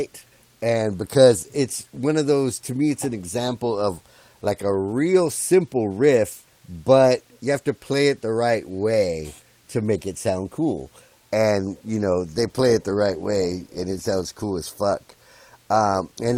And because it's one of those, to me, it's an example of like a real simple riff, but you have to play it the right way to make it sound cool. And, you know, they play it the right way, and it sounds cool as fuck. Um, and